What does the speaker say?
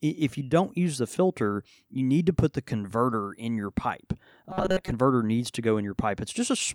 if you don't use the filter, you need to put the converter in your pipe. Uh, that converter needs to go in your pipe. It's just a